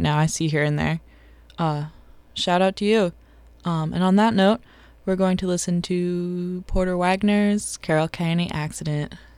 now. I see here and there. Uh, shout out to you. Um, and on that note, we're going to listen to Porter Wagoner's Carroll County Accident. I